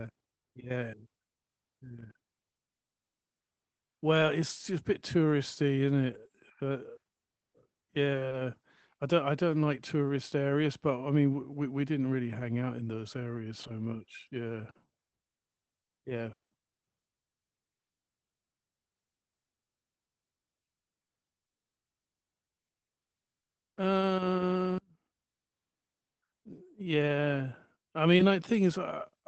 yeah, yeah. Well, it's just a bit touristy, isn't it? But yeah, I don't I don't like tourist areas, but I mean we we didn't really hang out in those areas so much. Yeah, yeah. Uh, yeah. I mean, like, thing is, I,